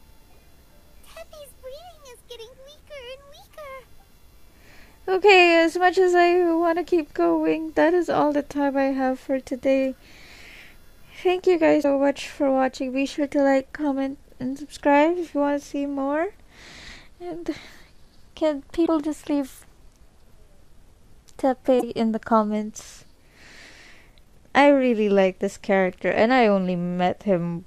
Okay, as much as I want to keep going, that is all the time I have for today. Thank you guys so much for watching. Be sure to like, comment, and subscribe if you want to see more. And can people just leave Teppei in the comments? I really like this character, and I only met him